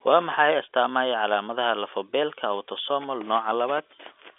Waa maxay astaamaha iyo calaamadaha lafo-beelka autosomal nooca lawad?